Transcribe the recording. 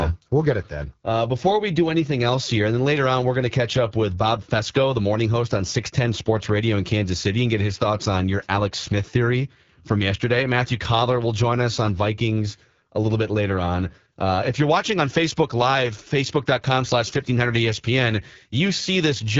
So we'll get it then. Uh, before we do anything else here, and then later on, we're going to catch up with Bob Fescoe, the morning host on 610 Sports Radio in Kansas City, and get his thoughts on your Alex Smith theory from yesterday. Matthew Coller will join us on Vikings a little bit later on. Uh, if you're watching on Facebook Live, facebook.com slash 1500 ESPN, you see this